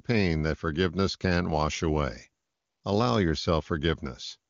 pain that forgiveness can't wash away. Allow yourself forgiveness.